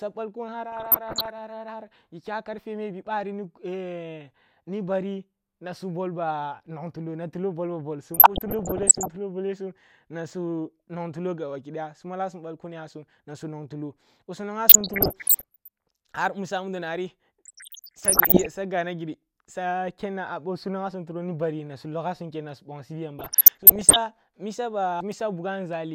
swa balkun har, har, har, har gi kya karfe maybe barri ni bari nasu bolba nwongtulo na tulo bol ba’bolsum, ъo tulo bolesum, tulo bolesum nasu nwong tulo gaba ki daya su malasum balkun yasum, na su nwong tulo sus u nwonghasum tulo har issamudo na ri sag ana gri, sa kenna, bo su nwoghasum, na su logasum kenan nasu bongsibi yamba, so isa, issa ba bu ga nȝali